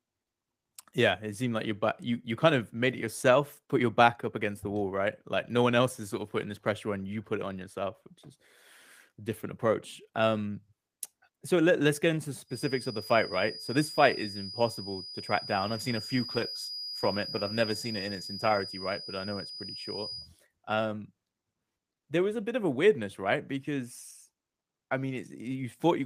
Yeah, it seemed like you back you you kind of made it yourself, put your back up against the wall, right? Like no one else is sort of putting this pressure on you, put it on yourself, which is a different approach. Um so let, us get into specifics of the fight, right? So this fight is impossible to track down. I've seen a few clips from it, but I've never seen it in its entirety, right? But I know it's pretty short. Um, there was a bit of a weirdness, right? Because I mean, it's, you thought you